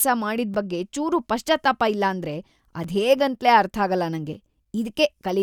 ಮಾಡಿದ್‌ ಬಗ್ಗೆ ಚೂರೂ ಪಶ್ಚಾತ್ತಾಪ ಇಲ್ಲ ಅಂದ್ರೆ ಅದ್ಹೇಗೇಂತ್ಲೇ ಅರ್ಥಾಗಲ್ಲ ನಂಗೆ. ಇದ್ಕೇ